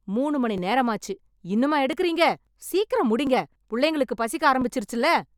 மூனு மணி நேரமாச்சு, இன்னுமா எடுக்கறீங்க? சீக்கிரம் முடிங்க.... புள்ளைங்களுக்கு பசிக்க ஆரம்பிச்சிருச்சுல்ல.